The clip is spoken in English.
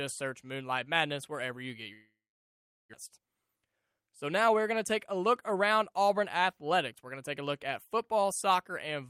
just search Moonlight Madness wherever you get your podcast. So now we're going to take a look around Auburn athletics. We're going to take a look at football, soccer, and